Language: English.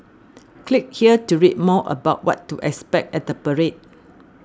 click here to read more about what to expect at the parade